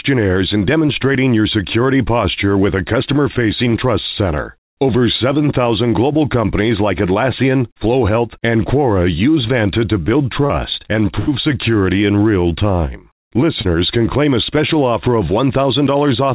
questionnaires and demonstrating your security posture with a customer facing trust center. Over 7,000 global companies like Atlassian, Flo Health, and Quora use Vanta to build trust and prove security in real time. Listeners can claim a special offer of $1,000 off